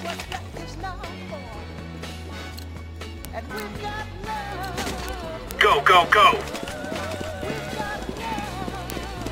Go, go, go!